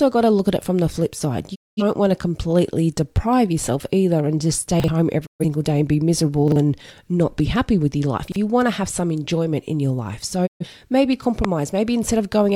got to look at it from the flip side. don't want to completely deprive yourself either and just stay home every single day and be miserable and not be happy with your life. You want to have some enjoyment in your life. So maybe compromise. Maybe instead of going